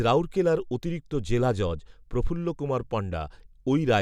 রাউরকেলার অতিরিক্ত জেলা জজ, প্রফুল্ল কুমার পণ্ডা ওই রায়